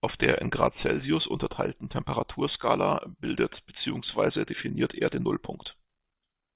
Auf der in Grad Celsius unterteilten Temperaturskala bildet beziehungsweise definiert er den Nullpunkt.